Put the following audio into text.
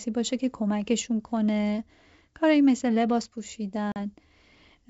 باشه که کمکشون کنه کارهایی مثل لباس پوشیدن